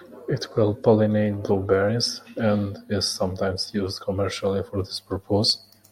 It will pollinate blueberries, and is sometimes used commercially for this purpose.